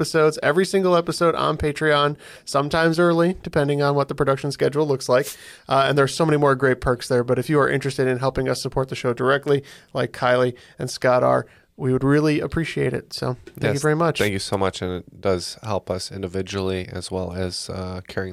episodes, every single episode on Patreon, sometimes early, depending on what the production schedule looks like. Uh, and there's so many more great perks there. But if you are interested in helping us support the show directly, like Kylie and Scott are, we would really appreciate it. So thank yes, you very much. Thank you so much. And it does help us individually as well as uh, carrying